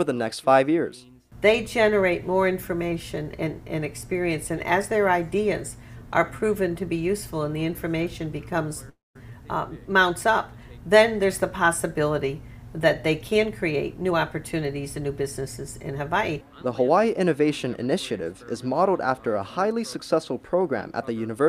the next five years they generate more information and, and experience. And as their ideas are proven to be useful and the information becomes um, mounts up, then there's the possibility that they can create new opportunities and new businesses in Hawaii. The Hawaii Innovation Initiative is modeled after a highly successful program at the University